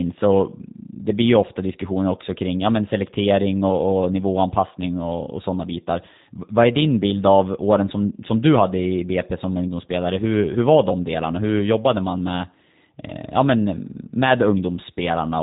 finns. Så det blir ju ofta diskussioner också kring ja, men selektering och, och nivåanpassning och, och sådana bitar. vad är din bild av åren som, som du hade i BP som ungdomsspelare? Hur, hur var de delarna? Hur jobbade man med, ja, men med ungdomsspelarna